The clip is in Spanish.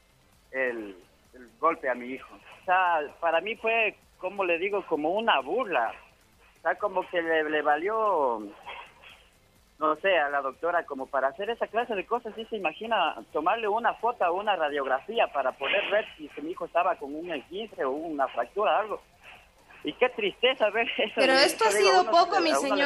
el, el golpe a mi hijo. O sea, para mí fue, como le digo, como una burla Está como que le, valió, no sé, a la doctora, como para hacer esa clase de cosas, sí se imagina tomarle una foto o una radiografía para poder ver si mi hijo estaba con un E15 o una fractura, algo. Y qué tristeza ver eso. Pero esto ha sido poco, mi señor,